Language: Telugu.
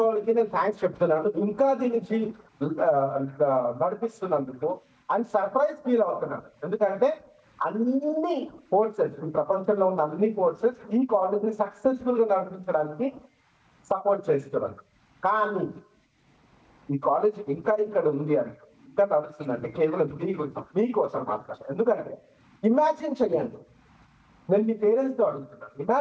భావుడికి నేను థ్యాంక్స్ చెప్తున్నాను ఇంకా దీనికి నడిపిస్తున్నందుకు అండ్ సర్ప్రైజ్ ఫీల్ అవుతున్నాను ఎందుకంటే అన్ని ఫోర్సెస్ ప్రపంచంలో ఉన్న అన్ని ఫోర్సెస్ ఈ కాలేజ్ సక్సెస్ఫుల్ గా నడిపించడానికి సపోర్ట్ చేస్తున్నారు కానీ ఈ కాలేజ్ ఇంకా ఇక్కడ ఉంది అని ఇంకా నడుస్తుందండి కేవలం మీ కోసం మీకోసం మాట్లాడారు ఎందుకంటే ఇమాజిన్ చేయండి నేను మీ పేరెంట్స్ తో అడుగుతున్నాను